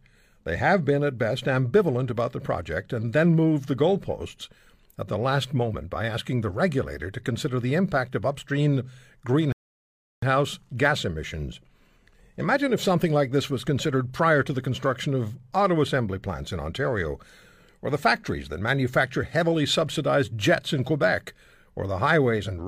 They have been, at best, ambivalent about the project and then moved the goalposts at the last moment by asking the regulator to consider the impact of upstream greenhouse gas emissions. Imagine if something like this was considered prior to the construction of auto assembly plants in Ontario or the factories that manufacture heavily subsidized jets in Quebec, or the highways and